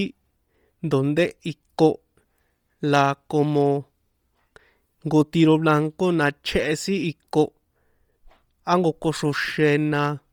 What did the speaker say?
dende iko la la como jnko tiro blanco la chjéhe sin iko á jnko koxroxe na